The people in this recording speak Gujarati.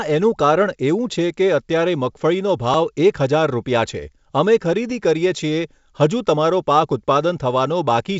એનું કારણ એવું છે કે અત્યારે મગફળીનો ભાવ એક હજાર રૂપિયા છે અમે ખરીદી કરીએ છીએ હજું તમારો પાક ઉત્પાદન થવાનો બાકી